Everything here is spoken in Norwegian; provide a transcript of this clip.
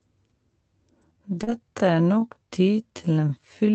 Dette er nok tid til en fullgod